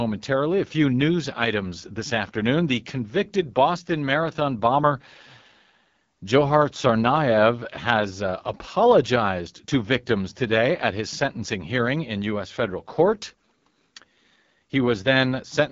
momentarily, a few news items this afternoon. The convicted Boston Marathon bomber Dzhokhar Tsarnaev has uh, apologized to victims today at his sentencing hearing in U.S. federal court. He was then